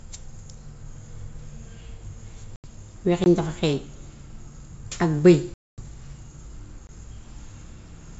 Wexeñ dafa xeeñ ak bëy.